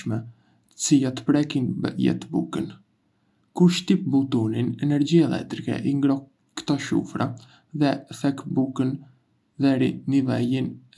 të cilat prekin lehtë bukën. Kur shtyp butonin, energjia elektrike i ngroh ktò shufra dhe thek bukën deri në nivelin